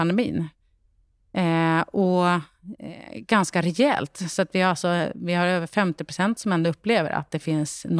pandemin. Eh, och eh, ganska rejält. Så att vi, har alltså, vi har över 50 som ändå upplever att det finns